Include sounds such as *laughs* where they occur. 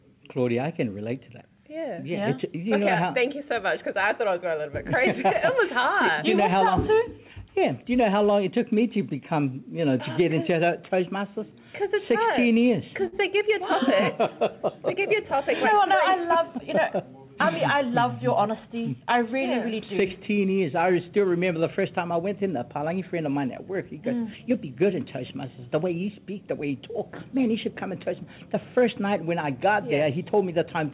Claudia, I can relate to that. Yeah. Yeah. yeah. You know okay, how, thank you so much because I thought I was going a little bit crazy. *laughs* it was *laughs* hard. You, you know how long? Too? Yeah. Do you know how long it took me to become, you know, to oh, get into Toastmasters? Because it's 16 hard. years. Because they give you topics. they give you a topic. Like no, no, I love, you know. I mean, I love your honesty. I really, yeah. really do. 16 years. I still remember the first time I went in there. Palangi friend of mine at work, he goes, mm. You'll be good in Toastmasters. The way you speak, the way you talk, man, you should come in Toastmasters. The first night when I got yeah. there, he told me the time